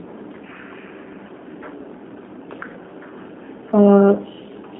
uh